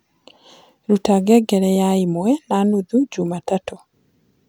rũta ngengere yaĩmwe na nũthũ jumatatũ